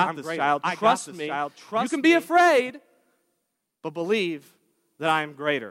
I'm greater. I got this, child. Trust me. You can be afraid, but believe that I am greater